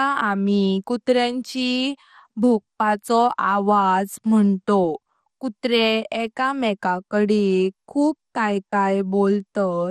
आमी कुतरांची भोकपाचो आवाज मंतोव । कुत्रे एका मेकांडे खूप काही बोलतात